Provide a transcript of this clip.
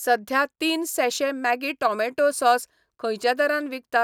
सध्या तीन sachet Maggi tomato sauce खंयच्या दरान विकतात?